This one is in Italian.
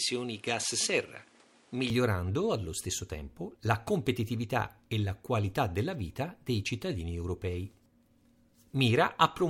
emissioni gas serra, migliorando allo stesso tempo la competitività e la qualità della vita dei cittadini europei. Mira a